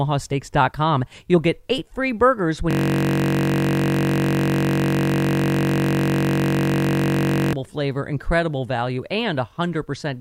omahasteaks.com. You'll get eight free burgers when flavor, incredible value, and 100%